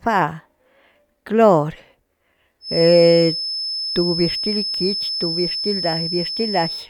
tefa'b klor to bixtilkich to bixtildaꞌi bi xtilaꞌy